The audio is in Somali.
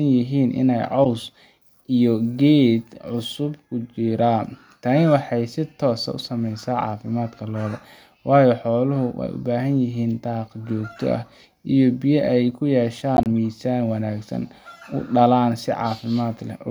yihiin in caws iyo geedo cusub ka jiraan. Tani waxay si toos ah u saameyneysaa caafimaadka lo’da, waayo xooluhu waxay u baahan yihiin daaq joogto ah iyo biyo si ay u yeeshaan miisaan wanaagsan, u dhalaan si caafimaad leh,